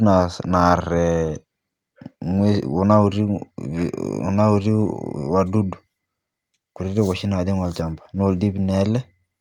naar ee Kuna kutiti wadudu kutiti oshi najig olchamba naa oldiip naa ele